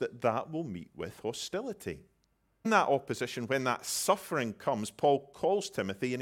that that will meet with hostility. that opposition, when that suffering comes, Paul calls Timothy and